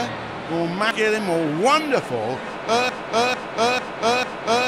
more masculine, more wonderful, earthy